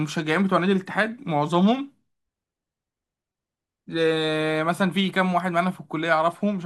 المشجعين بتوع نادي الاتحاد معظمهم آه، مثلا في كام واحد معانا في الكلية أعرفهم